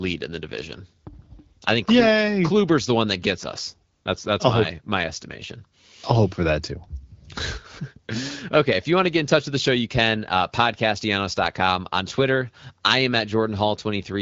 lead in the division. I think Klu- Kluber's the one that gets us. That's that's I'll my hope. my estimation. I'll hope for that too. okay, if you want to get in touch with the show, you can. Uh, podcastellanos.com. On Twitter, I am at Jordan Hall 23.